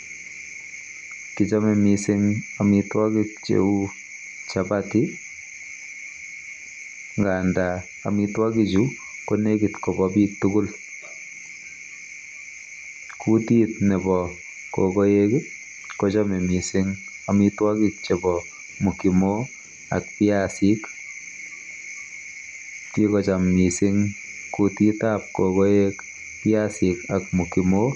Kichame missing' amitwogik cheu chapati, ngands amitwogichu ko nekit ko pa pik tugul. Kutit nepo kokoek ko chame missing' amitwogik chepo mokimo ak piasik. Kikocham missing' kutit ap kokoek piasik ak mokimo